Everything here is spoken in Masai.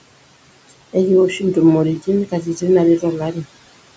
Ekiwosh intumorit katitin are tolari.